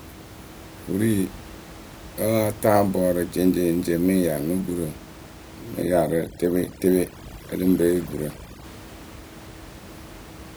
urii láa taa bɔɔrǝ jeŋceŋ mɨ ŋ yaa no gurǝ mɨ yaa rǝ tɩpɩtɩpɩ ǝ lɨ ŋ pe yee gurǝ.